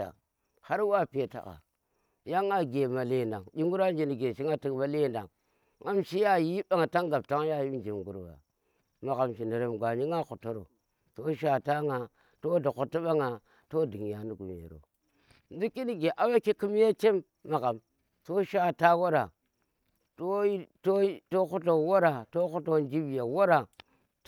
harwa peta gha yang nga gema ledang inguri anje nige shi nga tik ɓa lendang nangm shi yayi nban tan gap tan shi yayi mbu jiim guur ɓa, magham jhinarem gwanji na hutoro to shwata nga to dli huti ɓa nga to ding ya ni gumero nduki nige a ɓaki ku me cham magham to shwata wara to yi to yi to hulo wara to hulo njip ye wara ti